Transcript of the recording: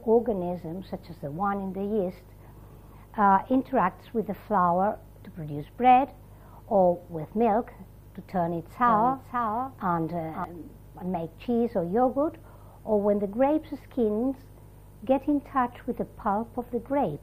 microorganism, such as the one in the yeast, uh, interacts with the flour to produce bread or with milk to turn it sour and uh, and make cheese or yogurt, or when the grapes skins, get in touch with the pulp of the grape.